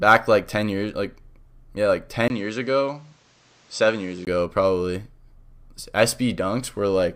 back like ten years, like yeah, like ten years ago, seven years ago probably, SB Dunks were like